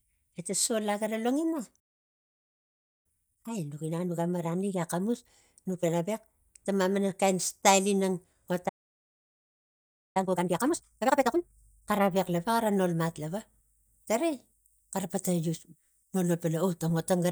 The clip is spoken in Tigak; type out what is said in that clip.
Eta sola gara longina ai nuk inang nuga marani gia xamus nuk pana vex ta mamana kain stail ina tang otang vo gan gia xamus gavexa pe taxon xara vex alva xara nolmat lava tarai xara pata us nonol pana o tang otang